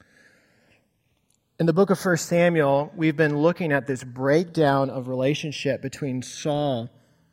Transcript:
In the book of 1 Samuel, we've been looking at this breakdown of relationship between Saul